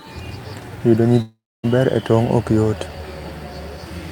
yudo nyithi maber e tong' ok yot.